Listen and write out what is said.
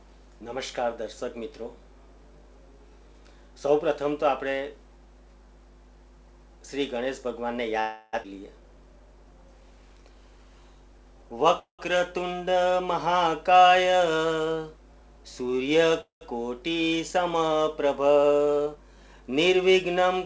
નમસ્કાર દર્શક મિત્રો સૌપ્રથમ તો આપણે શ્રી ગણેશ ભગવાનને યાદ લઈએ વક્રતુંડ મહાકાય સૂર્ય સૂર્યકોટી સમપ્રભ નિર્વિઘ્નમ